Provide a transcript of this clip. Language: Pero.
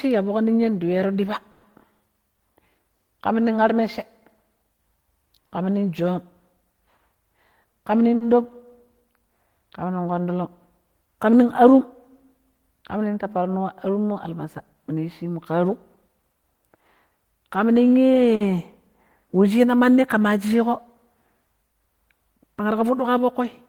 ya foƙ niya ndi yuwero ɗipa, ƙam ning ar mecche, ƙam ning joom, ƙam ning ɗang, ƙamning ƙondulog, ƙam ning arum ƙam ning tafarnuwa ƙam ning albasa minu yishi shinnamu ƙa arum ƙm ning wucina mandi ƙema chiƙo dunko shaɓɓuƙo ya foƙƙo